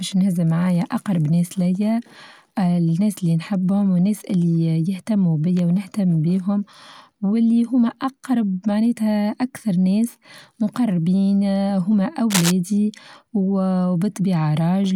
بيش نهز معايا أقرب الناس ليا الناس اللى نحبهم والناس اللي يهتمو بيا ونهتم بيهم ولي هوما أقرب معناتها أكثر ناس مقربين هما أولادي وبالطبيعة راجلي